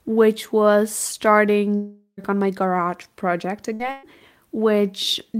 which was starting on my garage project again, which